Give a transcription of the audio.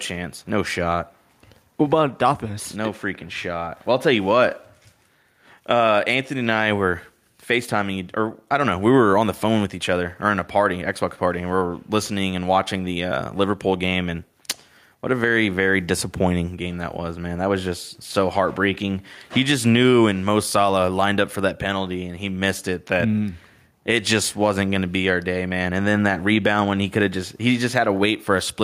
chance, no shot. What about Dolphins? No freaking shot. Well, I'll tell you what. Uh, Anthony and I were FaceTiming, or I don't know, we were on the phone with each other or in a party, Xbox party, and we were listening and watching the uh, Liverpool game. And what a very, very disappointing game that was, man. That was just so heartbreaking. You just knew, and Mo Salah lined up for that penalty and he missed it that. Mm it just wasn't going to be our day, man. And then that rebound when he could have just he just had to wait for a split